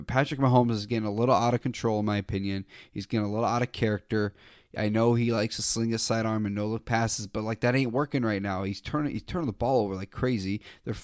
Patrick Mahomes is getting a little out of control, in my opinion. He's getting a little out of character. I know he likes to sling his sidearm and no look passes, but like that ain't working right now. He's turning he's turning the ball over like crazy. They're